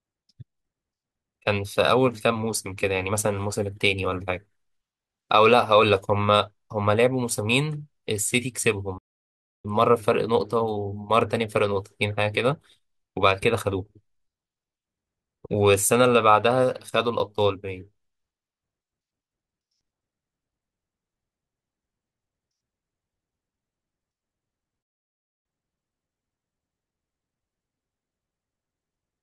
كان في اول كام موسم كده يعني مثلا الموسم التاني ولا حاجه او لا هقول لك هما هما لعبوا موسمين السيتي كسبهم مره بفرق نقطه ومره تانية بفرق نقطتين حاجه كده وبعد كده خدوه والسنه اللي بعدها خدوا الابطال